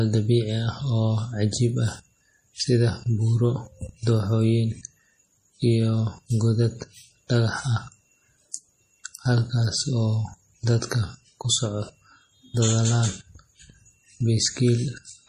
dabiici ah oo cajiib ah sida buuro, dooxooyin, iyo godad dhagax ah, halkaas oo dadku ku socdaalaan, baaskiil